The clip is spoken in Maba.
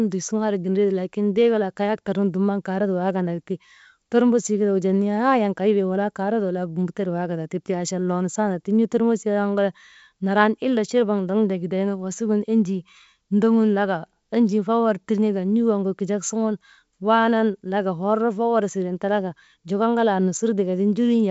nduk suŋun andri gindatek ti laakin deekelegu kay aktar nu dumnan karot waakandak ti, tormbosii kele gu jaa nihaaye kay bee wala karot, wala bumbuter waakandak ti, tii achan loo nunsandak ti, n̰uu tormbosii kelen naran ila churbak ŋon tee gidaynu wasigin enjii ndoŋun laka, enjii fawar turŋoka n̰uu waŋgu kijak suŋun waanan laka, hor fawar siren talaka joko ŋalaa nusir tiika ti njuru